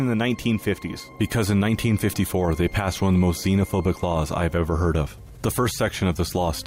in the 1950s. Because in 1954, they passed one of the most xenophobic laws I've ever heard of. The first section of this law